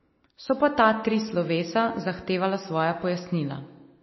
So pa ta tri slovesa zahtevala svoja pojasnila.